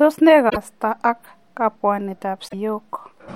Tos nee komakikastaa ak kabwanet ap siyok